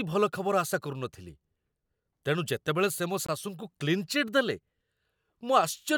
ଭଲ ଖବର ଆଶା କରୁନଥିଲି, ତେଣୁ ଯେତେବେଳେ ସେ ମୋ ଶାଶୁଙ୍କୁ କ୍ଲିନ୍ ଚିଟ୍ ଦେଲେ, ମୁଁ ଆଶ୍ଚର୍ଯ୍ୟ